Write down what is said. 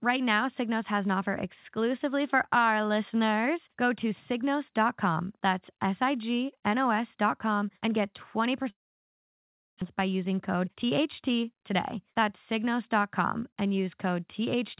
Right now, Signos has an offer exclusively for our listeners. Go to signos.com, that's S I G N O S.com, and get 20% by using code THT today. That's signos.com and use code THT